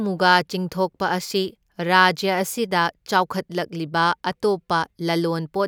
ꯃꯨꯒꯥ ꯆꯤꯡꯊꯣꯛꯄ ꯑꯁꯤ ꯔꯥꯖ꯭ꯌ ꯑꯁꯤꯗ ꯆꯥꯎꯈꯠꯂꯛꯂꯤꯕ ꯑꯇꯣꯞꯄ ꯂꯂꯣꯟꯄꯣꯠ